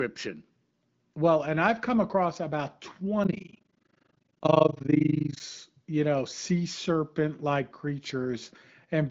description well, and I've come across about 20 of these, you know, sea serpent like creatures in